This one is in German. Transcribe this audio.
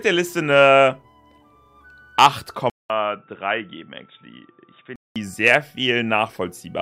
der Liste eine 8,3 geben, actually. Ich finde die sehr viel nachvollziehbarer.